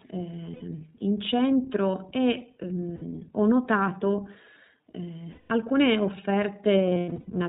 eh, in centro e ehm, ho notato eh, alcune offerte